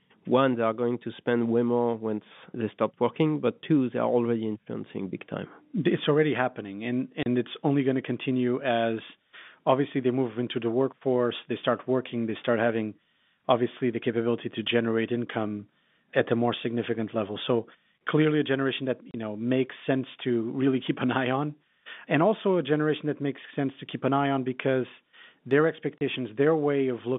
One, they are going to spend way more once they start working, but two, they are already influencing big time. It's already happening, and and it's only going to continue as obviously they move into the workforce, they start working, they start having obviously the capability to generate income at a more significant level. So clearly, a generation that you know makes sense to really keep an eye on and also a generation that makes sense to keep an eye on because their expectations, their way of